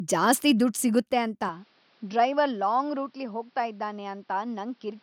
ಜಾಸ್ತಿ ದುಡ್ ಸಿಗುತ್ತೆ ಅಂತ ಡ್ರೈವರ್ ಲಾಂಗ್ ರೂಟ್ಲಿ ಹೋಗ್ತಾ ಇದ್ದಾನೆ ಅಂತ ನಂಗ್ ಕಿರ್ಕಿರಿ